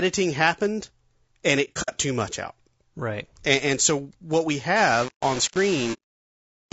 editing happened and it cut too much out. Right. And, and so what we have on screen